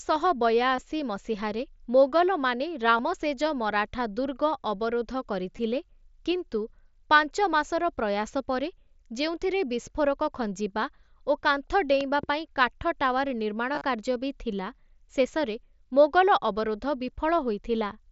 ବୟାଅଶୀ ମସିହାରେ, ମୋଗଲମାନେ ରାମସେଜ ମରାଠା ଦୁର୍ଗ ଅବରୋଧ କରିଥିଲେ, କିନ୍ତୁ ପାଞ୍ଚ ମାସର ପ୍ରୟାସ ପରେ, ଯେଉଁଥିରେ ବିସ୍ଫୋରକ ଖଞ୍ଜିବା ଓ କାନ୍ଥ ଡେଇଁବା ପାଇଁ କାଠ ଟାୱାର ନିର୍ମାଣ କାର୍ଯ୍ୟ ବି ଥିଲା, ଶେଷରେ ମୋଗଲ ଅବରୋଧ ବିଫଳ ହୋଇଥିଲା ।